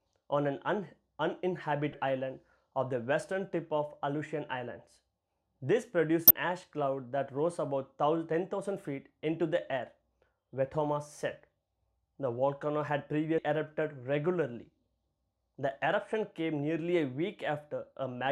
on an un uninhabited island of the western tip of Aleutian Islands. This produced ash cloud that rose about 10,000 feet into the air, Waythomas said. The volcano had previously erupted regularly. The eruption came nearly a week after a